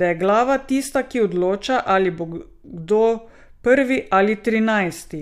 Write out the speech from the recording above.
da je glava tista, ki odloča, ali bo kdo prvi ali trinajsti.